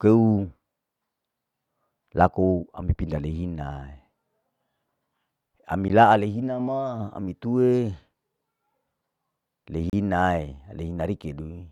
keu laku ami pinda lehinae, ami laa lehina ma ami tue, lehinae lehina rikedu,